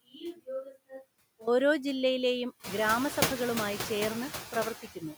ഈ ഉദ്യോഗസ്ഥർ ഓരോ ജില്ലയിലെയും ഗ്രാമസഭകളുമായി ചേര്‍ന്ന് പ്രവർത്തിക്കുന്നു.